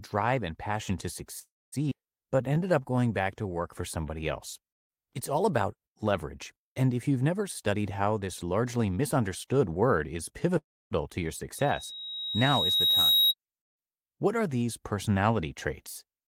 drive and passion to succeed, but ended up going back to work for somebody else. It's all about leverage. And if you've never studied how this largely misunderstood word is pivotal to your success, now is the time. What are these personality traits?